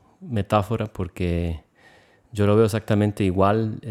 metáfora, porque yo lo veo exactamente igual.